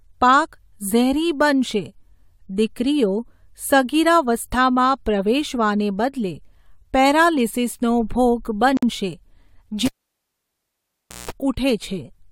પાક ઝેરી બનશે, દીકરીઓ સગીરાવસ્થામાં પ્રવેશવાને બદલે પેરાલિસીસનો ભોગ બનશે, ઊઠે છે.